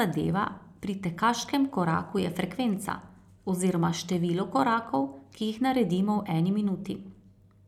zadeva pri tekaškem koraku je frekvenca, oziroma število korakov, ki jih naredimo v eni minuti.